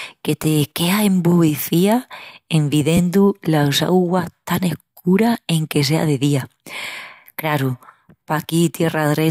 que te queas embobecía en videndu las auguas tan escuras enque sea de día. Craru, paquí tierra